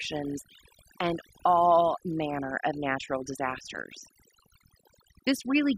and all manner of natural disasters. This really